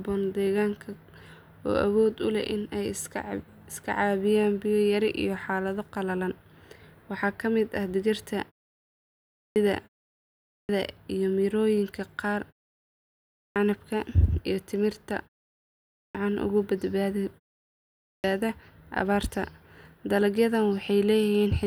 habboon deegaanka oo awood u leh inay iska caabiyaan biyo yari iyo xaalado qallalan. Waxaa ka mid ah digirta, qamadiga, iyo mirooyinka qaar canabka iyo timirta fiican uga badbaada abaarta. Dalagyadan waxay leeyihiin